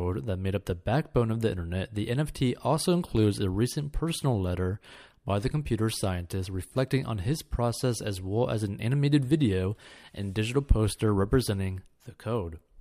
code that made up the backbone of the internet, the NFT also includes a recent personal letter by the computer scientist reflecting on his process as well as an animated video and digital poster representing the code.